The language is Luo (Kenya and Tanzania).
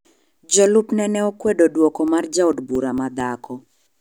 Jolupne ne okwedo duoko mar jaod bura ma dhako.